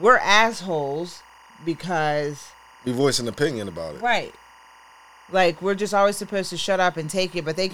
we're assholes because we voice an opinion about it. Right. Like we're just always supposed to shut up and take it, but they